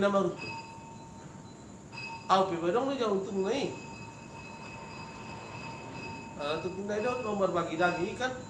nama rukun. Aupi bedong lu jauh untung nih. Untuk kita itu nomor bagi lagi kan